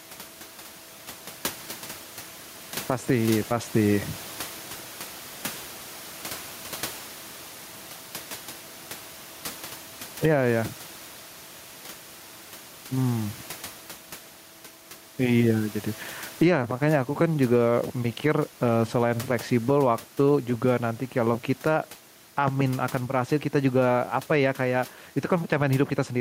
Pasti, pasti. Iya, iya. Hmm, Iya, jadi. Iya, makanya aku kan juga mikir eh, selain fleksibel waktu juga nanti kalau kita amin akan berhasil, kita juga apa ya kayak itu kan pencapaian hidup kita sendiri